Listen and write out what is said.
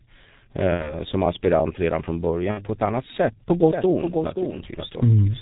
eh, som aspirant redan från början på ett annat sätt, på gott och ont naturligtvis. Då. Mm.